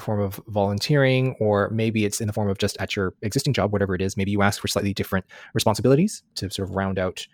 form of volunteering, or maybe it's in the form of just at your existing job, whatever it is. Maybe you ask for slightly different responsibilities to sort of round out